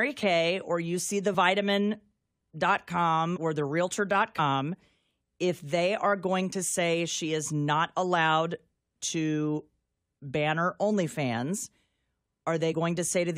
Kay or you see the vitamin.com or the realtor.com, if they are going to say she is not allowed to banner OnlyFans, are they going to say to